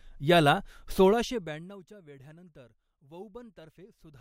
याला सोळाशे ब्याण्णऊच्या वेढ्यानंतर वौबन तर्फे